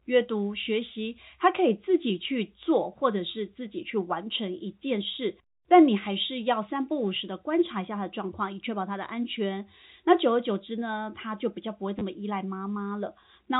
阅读、学习，他可以自己去做，或者是自己去完成一件事。但你还是要三不五时的观察一下他的状况，以确保他的安全。那久而久之呢，他就比较不会这么依赖妈妈了。那